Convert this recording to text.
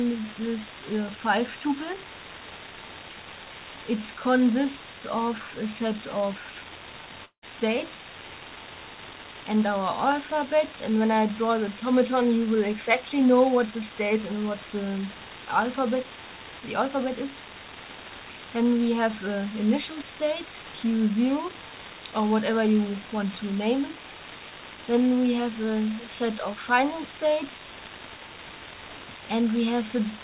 and this uh, 5 tuple. It consists of a set of states and our alphabet and when I draw the automaton you will exactly know what the state and what the alphabet the alphabet is and we have an uh, initial state q0 or whatever you want to name it then we have a set of final states and we have the